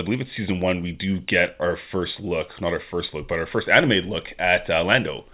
I believe it's season one, we do get our first look—not our first look, but our first animated look at uh, Lando,